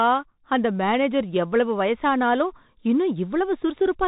அந்த மேனேஜர் எவ்வளவு வயசானாலும் இன்னும் இவ்வளவு சுறுசுறுப்பா